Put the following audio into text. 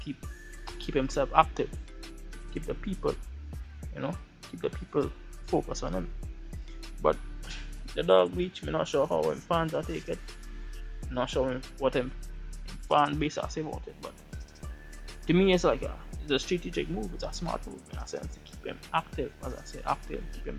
keep keep himself active, keep the people, you know keep the people focused on him. But the dog reach, me not sure how him fans are take it. Not sure him, what him fan base are say about it, but to me it's like a it's a strategic move, it's a smart move in a sense to keep him active, as I say, active, keep him